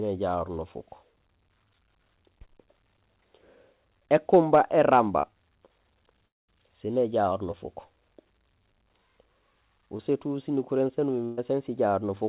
sinéjahoor nufuk, ékumba éramba sin éjahoor nufuk, usé tout sinukuréén saan umimé sin sijahoor nufuk